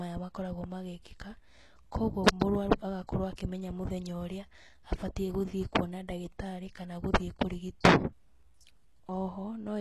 maya makoragwo magĩĩkĩka, kũguo mũrũaru agakorwo akĩmenya mũthenya ũrĩa abatiĩ gũthiĩ kuona ndagĩtarĩ kana gũthiĩ kũrigitwo. Oho, no